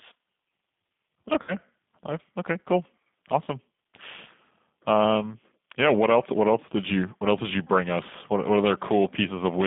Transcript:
Okay. i okay. Cool. Awesome. Um, yeah. What else? What else did you? What else did you bring us? What, what other cool pieces of